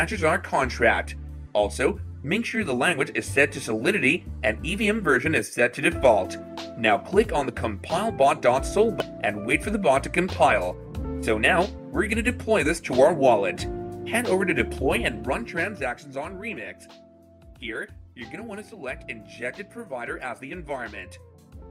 matches our contract. Also, make sure the language is set to Solidity and EVM version is set to default. Now click on the Compile Bot.Sol button and wait for the bot to compile. So now, we're going to deploy this to our wallet. Head over to Deploy and Run Transactions on Remix. Here, you're going to want to select Injected Provider as the environment.